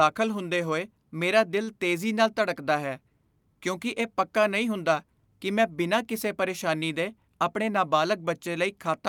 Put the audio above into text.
ਦਾਖ਼ਲ ਹੁੰਦੇ ਹੋਏ, ਮੇਰਾ ਦਿਲ ਤੇਜ਼ੀ ਨਾਲ ਧੜਕਦਾ ਹੈ, ਕਿਉਂਕਿ ਇਹ ਪੱਕਾ ਨਹੀਂ ਹੁੰਦਾ ਕਿ ਮੈਂ ਬਿਨਾਂ ਕਿਸੇ ਪਰੇਸ਼ਾਨੀ ਦੇ ਆਪਣੇ ਨਾਬਾਲਗ ਬੱਚੇ ਲਈ ਖਾਤਾ